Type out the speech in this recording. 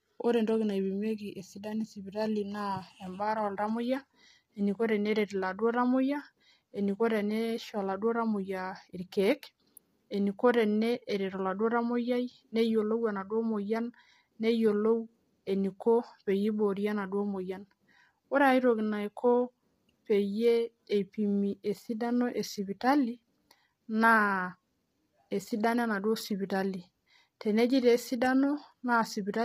Ore entoki naipimieki esidano esipitali naa em'baare oltamuoyia eniko teneret iladuo tamuoyia eniko tenisho iladuo tamuoyia ilkeek eniko teneret oladuo tamuoyiay neyiolou enaduo muoyian neyiolou enaduo muoyian neyiolou eniko teniboori enaduo muoyian Ore itoki naiko peyie eipimi esidano esipitali naa esidano enaduo sipitali, teneji taa esidano naa sipitali